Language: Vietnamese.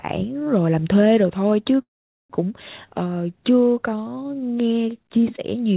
bản rồi làm thuê đồ thôi chứ cũng ờ, chưa có nghe chia sẻ nhiều